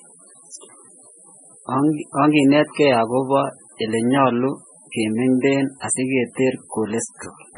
Onginetkei akobo ele nyolu kemengnden asiketer cholesterol